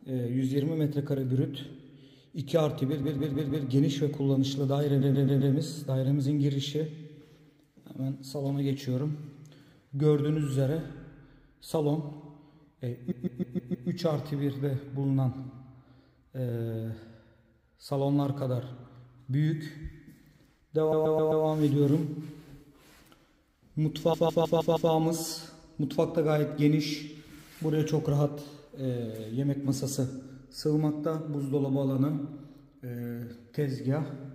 120 ee, metrekare bürüt. 2 artı 1 geniş ve kullanışlı dairemiz. Dairemizin girişi. Hemen salona geçiyorum. Gördüğünüz üzere salon e, 3 artı 1'de bulunan e, salonlar kadar büyük. Devam ediyorum. Mutfağımız, mutfakta gayet geniş. Buraya çok rahat e, yemek masası sığmakta. Buzdolabı alanı, e, tezgah.